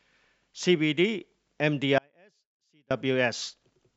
C B D M D I W S